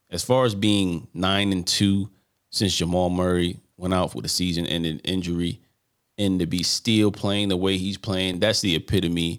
as far as being nine and two since Jamal Murray went out with a season-ending injury, and to be still playing the way he's playing, that's the epitome